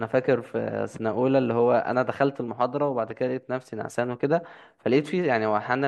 فاكر في سنة أولى اللي هو أنا دخلت المحاضرة وبعد كده لقيت نفسي نعسان وكده فلقيت فيه يعني هو أحيانا